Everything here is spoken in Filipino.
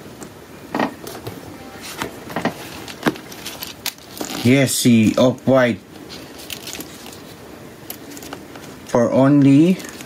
Yes, si Off-White. For only